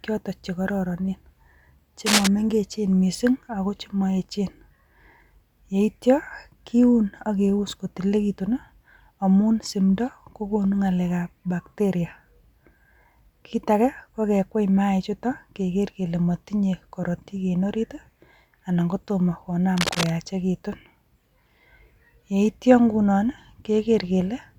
chotok chekororonen chemomengechen missing, ako chemoechen. Yeityoo kiun ak keus kotililekitun i,amun simdoo kokonu ngalekab bacteria. Kitage konyolu kekwai imaanik keger kele motinye kirootik en oriit anan kotom konaam koyachekitun. Yeityoo ingunon kegeer kele